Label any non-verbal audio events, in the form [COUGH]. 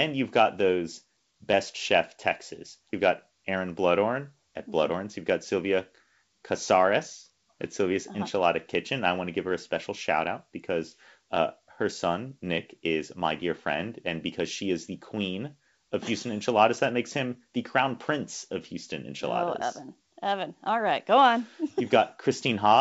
then you've got those Best Chef Texas. You've got Aaron Bludorn at mm-hmm. Bludorn's. You've got Sylvia Casares at Sylvia's uh-huh. Enchilada Kitchen. I want to give her a special shout out because uh, her son, Nick, is my dear friend. And because she is the queen of Houston [LAUGHS] enchiladas, that makes him the crown prince of Houston oh, enchiladas. Oh, Evan. Evan. All right, go on. [LAUGHS] You've got Christine Ha